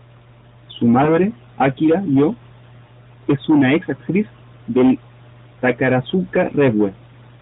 Su madre, Akira Yo, es una ex-actriz del Takarazuka Revue.